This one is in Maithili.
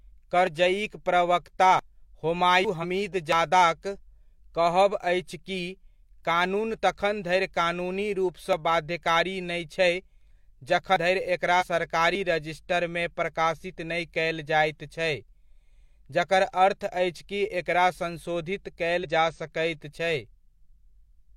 करजइक प्रवक्ता होमायूं हमीदजादाक कहब अछि कि कानून तखन धरि कानूनी रूपसँ बाध्यकारी नै छै जखन धरि एकरा सरकारी रजिस्टरमे प्रकाशित नहि कयल जाइत छै, जकर अर्थ अछि कि एकरा संशोधित कयल जा सकैत छै।